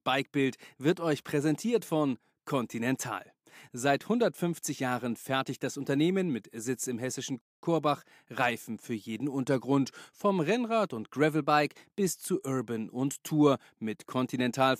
Bikebild wird euch präsentiert von Continental. Seit 150 Jahren fertigt das Unternehmen mit Sitz im hessischen Kurbach Reifen für jeden Untergrund, vom Rennrad und Gravelbike bis zu Urban und Tour. Mit Continental